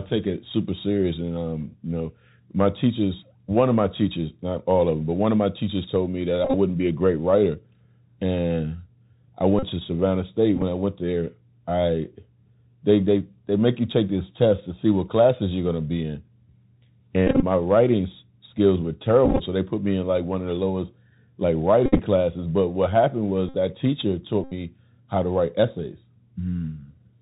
take it super serious. And um, you know, my teachers, one of my teachers, not all of them, but one of my teachers told me that I wouldn't be a great writer and I went to Savannah State. When I went there, I they they they make you take this test to see what classes you're gonna be in, and my writing skills were terrible, so they put me in like one of the lowest like writing classes. But what happened was that teacher taught me how to write essays. Mm.